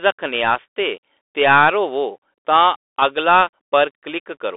रक्खने आस्तै त्यार होवो तां 'अगला' पर क्लिक करो।